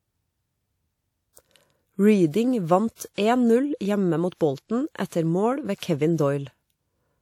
Reading vant 1-0 hjemme mot Bolton etter mål ved Kevin Doyle.